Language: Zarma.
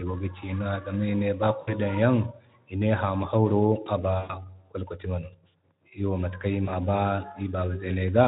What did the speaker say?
igo gi ci no zama i ne ba kurindan yan one haamo hauro aba kwalkoto wono. Iri wo mata kan iri maa iri baba zeney ga